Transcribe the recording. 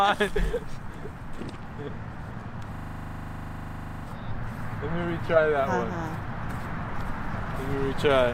mind. Let me retry that uh -huh. one. Uh-huh. Let me retry.